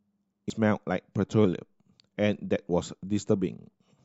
it smelt like petroleum and that was disturbing